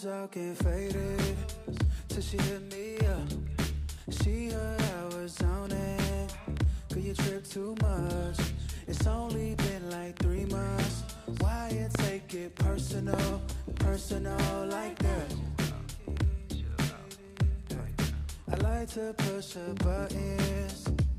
out getting faded Till she hit me up She heard I was on it Could you trip too much? It's only been like three months Why you take it personal? Personal like that I like to push her buttons